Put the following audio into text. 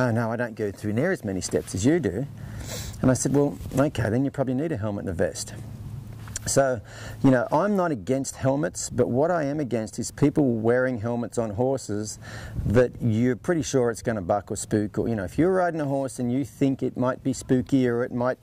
no, I don't go through near as many steps as you do. And I said, well, okay, then you probably need a helmet and a vest. So, you know, I'm not against helmets, but what I am against is people wearing helmets on horses that you're pretty sure it's going to buck or spook. Or, you know, if you're riding a horse and you think it might be spooky or it might